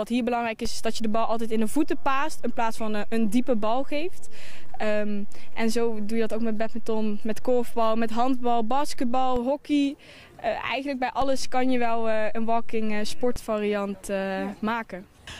wat hier belangrijk is, is dat je de bal altijd in de voeten paast. In plaats van een, eh, een diepe bal geeft. Ehm, en zo doe je dat ook met badminton, met korfbal, met handbal, basketbal, hockey. Eh, eigenlijk bij alles kan je wel een walking sportvariant ja. maken.